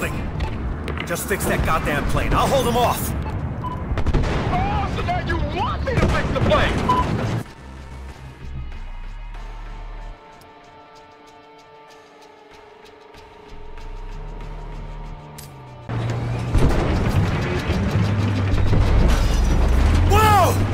Just fix that goddamn plane. I'll hold them off! Oh, so now you want me to fix the plane!